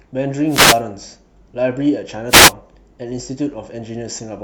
Mandarin Gardens Library At Chinatown and Institute of Engineers Singapore